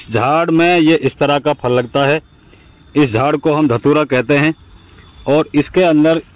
इस झाड़ में ये इस तरह का फल लगता है इस झाड़ को हम धतूरा कहते हैं और इसके अंदर